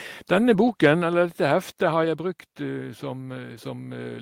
denne boken eller Dette heftet har jeg brukt som som